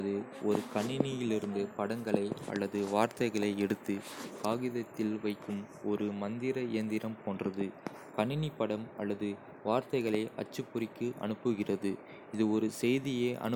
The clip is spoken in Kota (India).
ஒரு கணினியிலிருந்து படங்களை அல்லது வார்த்தைகளை எடுத்து காகிதத்தில் வைக்கும் ஒரு மந்திர இயந்திரம் போன்றது. கணினி படம் அல்லது வார்த்தைகளை அச்சுப்பொறிக்கு அனுப்புகிறது, இது ஒரு செய்தியை